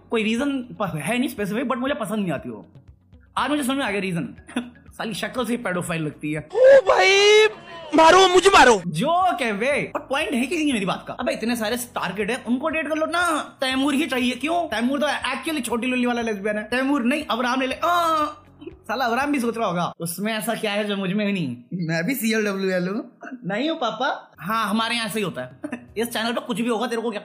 कोई रीज़न है नहीं स्पेसिफिक बट मुझे पसंद नहीं आती वो आज मुझे समझ में आ गया रीज़न साली शक्ल से पेडोफाइल लगती है ओ भाई मारो मुझे मारो जो कह वे और पॉइंट है कि नहीं मेरी बात का अबे इतने सारे टारगेट है उनको डेट कर लो ना तैमूर ही चाहिए क्यों तैमूर तो एक्चुअली छोटी लोली वाला लेस्बियन है तैमूर नहीं अबराम ले ले आ, साला अबराम भी सोच रहा होगा उसमें ऐसा क्या है जो मुझ में नहीं मैं भी सी एल हूँ नहीं हूँ पापा हाँ हमारे यहाँ ऐसे ही होता है इस चैनल पर कुछ भी होगा तेरे को क्या